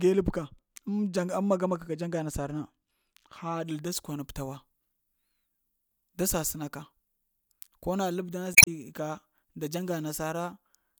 labka ŋ mage-gaga dzaŋga nasar na hal leda sənwanta tawa da sasəna ka ko na lab da ka nda dzaŋga nasara